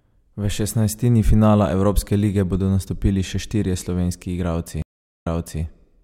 V šestnajstini finala evropske lige bodo nastopili še štirje slovenski igralci.